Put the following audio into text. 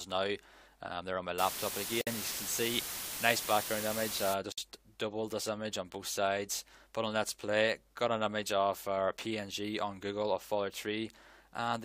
now. Um, they're on my laptop. But again, you can see nice background image. Uh, just doubled this image on both sides. Put on Let's Play. Got an image of our PNG on Google of Fallout 3 and